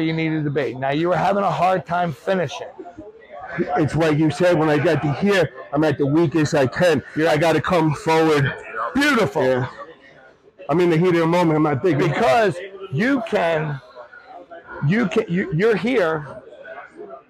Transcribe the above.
you needed to be. Now you were having a hard time finishing. It's like you said, when I get to here, I'm at the weakest I can. Yeah. I got to come forward. Beautiful. Yeah. I'm in the heat of the moment. I'm not thinking. Because you can, you can, you, you're here.